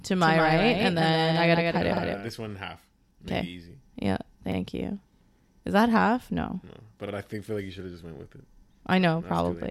To my right, yeah. and then I gotta cut uh, it. This one half. Okay. Easy. Yeah. Thank you. Is that half? No. No. But I think feel like you should have just went with it. I know, no, probably.